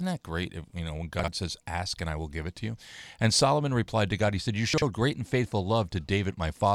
that great? If, you know, when God says, "Ask, and I will give it to you," and Solomon replied to God, he said, "You showed great and faithful love to David, my father,